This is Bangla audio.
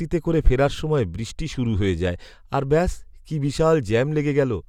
করে ফেরার সময় বৃষ্টি শুরু হয়ে যায় আর ব্যাস, কী বিশাল জ্যাম লেগে গেলো।